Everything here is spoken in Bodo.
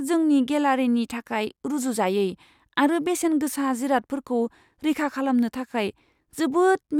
जोंनि गेलारिनि थाखाय रुजुजायै आरो बेसेन गोसा जिरादफोरखौ रैखा खालामनो थाखाय जोबोद